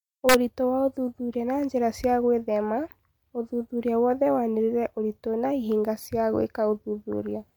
ũritũ wa ũthuthuria na njĩra cia gũĩthema, ũthuthuria wothe wanĩrĩire ũritũ na ihĩngica cia gwĩka ũthuthuria.